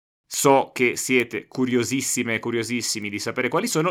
So che siete curiosissime e curiosissimi di sapere quali sono,